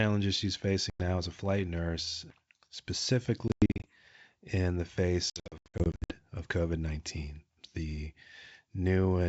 challenges she's facing now as a flight nurse, specifically in the face of COVID, of COVID 19, the new